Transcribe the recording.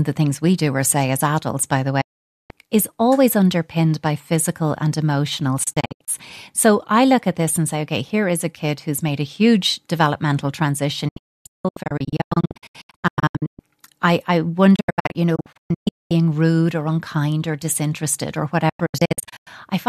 the things we do or say as adults, by the way, is always underpinned by physical and emotional states. So I look at this and say, okay, here is a kid who's made a huge developmental transition. He's still very young. Um, I, I wonder about, you know, when he's being rude or unkind or disinterested or whatever it is. I